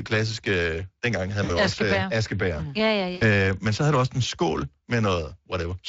det klassiske, dengang havde jo askebær. også øh, askebær. Mm. Ja, ja, ja. Uh, men så havde du også en skål med noget, whatever,